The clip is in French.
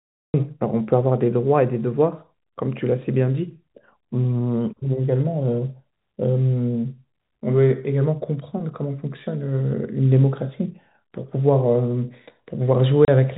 oui, alors on peut avoir des droits et des devoirs, comme tu l'as si bien dit. On, on est également, euh, euh, on doit également comprendre comment fonctionne euh, une démocratie pour pouvoir, euh, pour pouvoir jouer avec